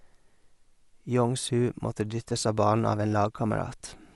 Yong-su måtte dyttes av banen av en lagkamerat.